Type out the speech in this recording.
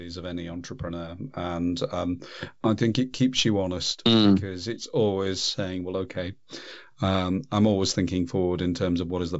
mm. of any entrepreneur, and um, I think it keeps you honest mm. because it's always saying, "Well, okay, um, I'm always thinking forward in terms of what is the